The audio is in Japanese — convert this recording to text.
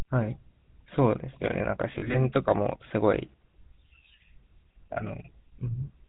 はい。そうですよね。なんか自然とかもすごい、あの、うん